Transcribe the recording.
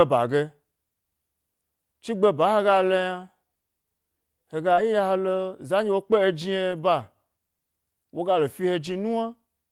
ba ge, chi gbe ba hega lo yna, he ga iya helo za nɗye wo kpe ejni ye ba woga le fi he jni nuwna